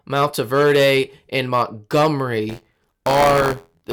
Monteverde, and Montgomery are the